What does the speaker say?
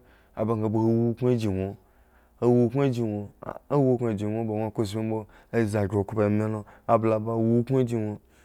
a wu kuŋ ji doro a wukud jii awo a wukuŋ ji ŋwo ba ŋwo ka tsi mbo a zi gbre kopho ema lo abliba wukuŋ ji ŋo